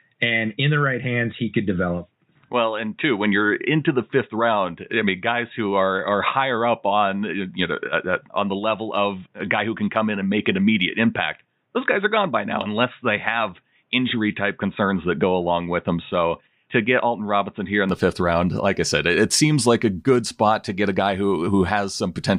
And in the right hands, he could develop. Well, and two, when you're into the fifth round, I mean, guys who are are higher up on you know uh, uh on the level of a guy who can come in and make an immediate impact, those guys are gone by now, unless they have injury type concerns that go along with them. So to get Alton Robinson here in the fifth round, like I said, it, it seems like a good spot to get a guy who who has some potential